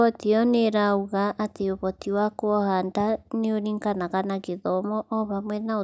Riboti ĩyo nĩirauga atĩ ũhoti wa kuoha nda nĩ ũringanaga na gĩthomo o hamwe na